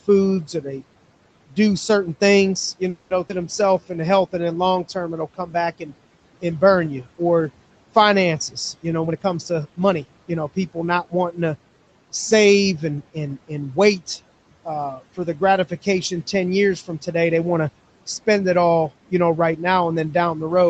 foods or they do certain things, you know, to themselves and health, and in long term it'll come back and and burn you. Or finances, you know, when it comes to money, you know, people not wanting to save and and and wait uh, for the gratification ten years from today. They want to spend it all, you know, right now, and then down the road,